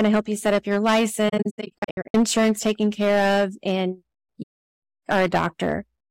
of help you set up your license, they've got your insurance taken care of, and you are a doctor.